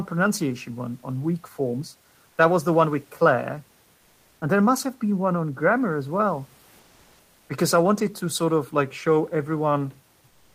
pronunciation one on weak forms that was the one with Claire. And there must have been one on grammar as well, because I wanted to sort of like show everyone